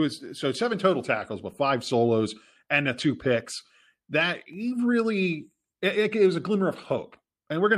is so seven total tackles, but five solos and a two picks. That he really it, it was a glimmer of hope. And we're going